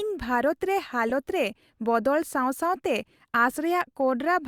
ᱤᱧ ᱵᱷᱟᱨᱚᱛ ᱨᱮ ᱦᱟᱞᱚᱛ ᱨᱮ ᱵᱚᱫᱚᱞ ᱥᱟᱶ ᱥᱟᱶᱛᱮ ᱟᱸᱥ ᱨᱮᱭᱟᱜ ᱠᱚᱰᱨᱟ